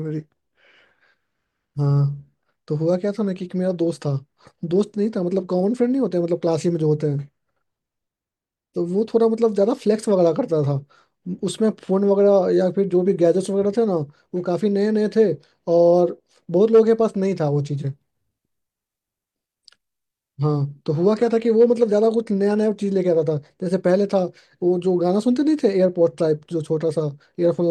मेरी हाँ तो हुआ क्या था ना कि एक मेरा दोस्त था दोस्त नहीं था मतलब कॉमन फ्रेंड नहीं होते मतलब क्लास ही में जो होते हैं तो वो थोड़ा मतलब ज्यादा फ्लेक्स वगैरह करता था उसमें फोन वगैरह या फिर जो भी गैजेट्स वगैरह थे ना वो काफी नए नए थे और बहुत लोगों के पास नहीं था वो चीजें हाँ तो हुआ क्या था कि वो मतलब ज्यादा कुछ नया नया चीज लेके आता था जैसे पहले था वो जो गाना सुनते नहीं थे एयरपोर्ट टाइप जो छोटा सा ईयरफोन